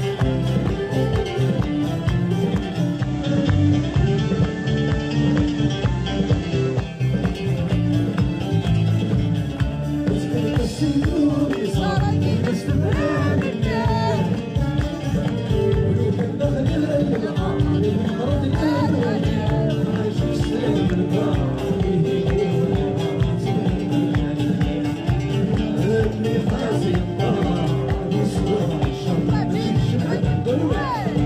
Senhor, Senhor, Senhor, Senhor, Senhor,